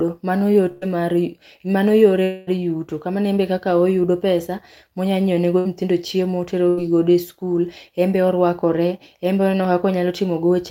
mano yore yuto, kamano en be ekaka en be oyudo pesa ma onyalo nyiew ne go nyitindo chiemo, otero gi godo e skul, enbe orwakore, enbe oneno kaka onyalo timo wechene